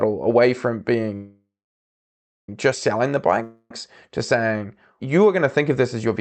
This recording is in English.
model away from being just selling the bikes to saying you are going to think of this as your